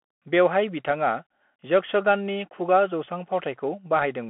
बेवहाय बिथाङा यक्षगाननि खुगा जौसां फावथायखौ बाहायदोंमोन।